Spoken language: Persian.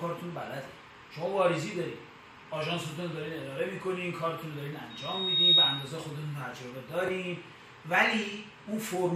کارتون بلده شما واریزی دارید آژانستون دارین اداره میکنین کارتون دارین انجام میدین به اندازه خودتون تجربه دارین ولی اون فرمول